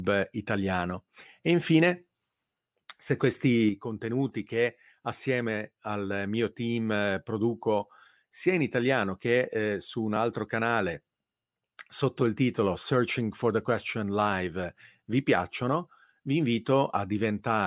italiano. E infine, se questi contenuti che assieme al mio team eh, produco sia in italiano che eh, su un altro canale sotto il titolo Searching for the Question Live vi piacciono, vi invito a diventare